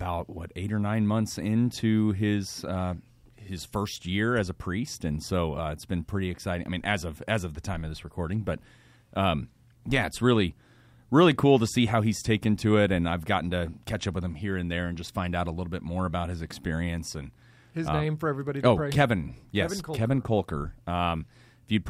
about what eight or nine months into his uh, his first year as a priest, and so uh, it's been pretty exciting. I mean, as of as of the time of this recording, but um, yeah, it's really really cool to see how he's taken to it, and I've gotten to catch up with him here and there and just find out a little bit more about his experience and his uh, name for everybody. oh, pray. Kevin, yes, Kevin Colker. Kevin Colker. Um, if you'd